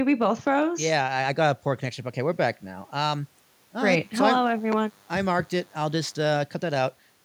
we both froze. Yeah, I, I got a poor connection. Okay, we're back now. Um, Great. right, so Hello, I, everyone. I marked it. I'll just uh, cut that out.